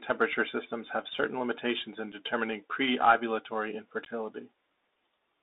temperature systems have certain limitations in determining pre-ovulatory infertility.